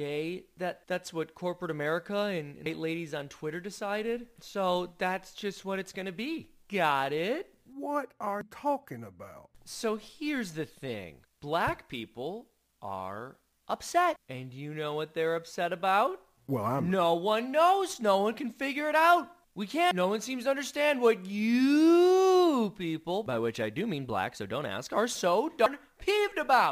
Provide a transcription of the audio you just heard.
gay. That that's what corporate America and, and white ladies on Twitter decided. So that's just what it's gonna be. Got it? What are talking about? So here's the thing: black people are upset, and you know what they're upset about? Well, I'm. No one knows. No one can figure it out. We can't. No one seems to understand what you people, by which I do mean black, so don't ask, are so darn peeved about.